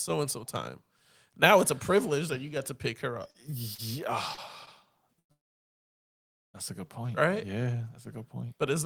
so and so time. Now it's a privilege that you got to pick her up. Yeah. That's a good point. Right? Yeah, that's a good point. But it's